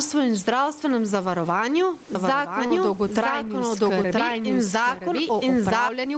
in zdravstvenem zavarovanju, zakon o dolgotrajni oskrbi in zakon o upravljanju